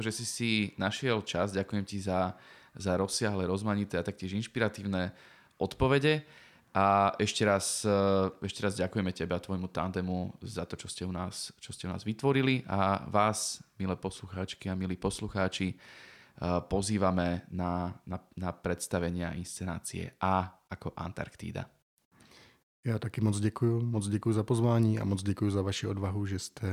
že si si našiel čas, ďakujem ti za, za rozsiahle, rozmanité a taktiež inšpiratívne odpovede. A ešte raz, eh, ešte raz ďakujeme tebe a tvojmu tandemu za to, čo ste u nás, čo ste u nás vytvorili a vás, milé poslucháčky a milí poslucháči, eh, pozývame na, na, na predstavenia inscenácie A ako Antarktída. Já taky moc děkuji, moc děkuji za pozvání a moc děkuji za vaši odvahu, že jste,